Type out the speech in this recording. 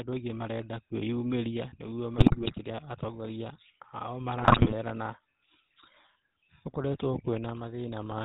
andũ aingĩ marenda kwĩyumĩria niguo maigue kĩrĩa atongoria ao maramera. Gũkoretwo kwina mathĩna ma